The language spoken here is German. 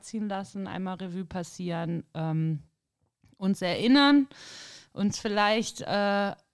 lassen, einmal Revue passieren, ähm, uns erinnern, uns vielleicht, äh, ah